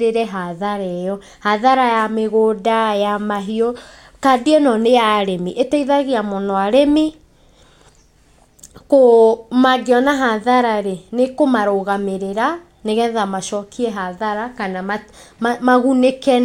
hathara ĩyo, hathara ya mĩgũnda ya mahiũ kandi ĩno nĩ ya arĩmi, ĩteithagia mũno arĩmi, mangĩona hathara nĩ kũmarũgamĩrĩra nĩgetha macokie hathara kana magunĩke